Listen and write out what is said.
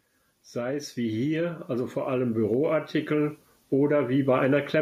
Sei's wie hier, also vor allem Büroartikel, oder wie bei einer